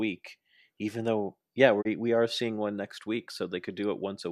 week even though yeah we we are seeing one next week so they could do it once a